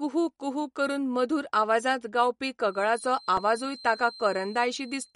कुहू कुहू करून मधूर आवाजांत गावपी कगळाचो आवाजूय ताका करंदायशी दिसता.